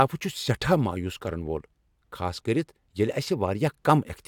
چھ سیٹھاہ مایوس کرن وول، خاصکرتھ ییٚلہ اسہ واریاہ کم اختیار